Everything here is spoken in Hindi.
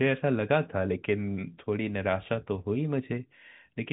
ऐसा लगा था लेकिन थोड़ी निराशा तो हुई मुझे लेकिन